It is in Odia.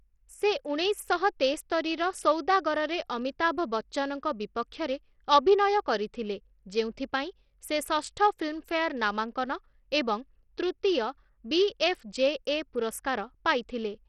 ସେ ଉଣେଇଶଶହ ତେସ୍ତରିର ସୌଦାଗରରେ ଅମିତାଭ ବଚ୍ଚନଙ୍କ ବିପକ୍ଷରେ ଅଭିନୟ କରିଥିଲେ, ଯେଉଁଥିପାଇଁ ସେ ଷଷ୍ଠ ଫିଲ୍ମଫେୟାର ନାମାଙ୍କନ ଏବଂ ତୃତୀୟ ବିଏଫ୍‌ଜେଏ ପୁରସ୍କାର ପାଇଥିଲେ ।